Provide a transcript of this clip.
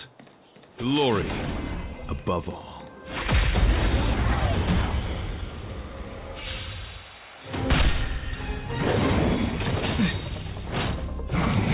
Glory above all.